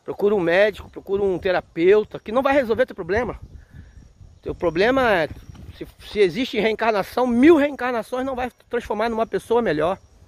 Procura um médico, procura um terapeuta, que não vai resolver teu problema. Teu problema é, se, se existe reencarnação, mil reencarnações não vai transformar numa pessoa melhor.